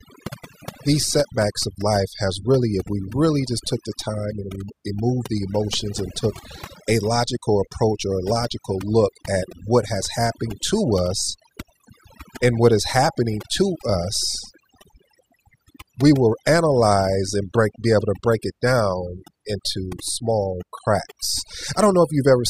these setbacks of life has really, if we really just took the time and removed the emotions and took a logical approach or a logical look at what has happened to us and what is happening to us we will analyze and break be able to break it down into small cracks. I don't know if you've ever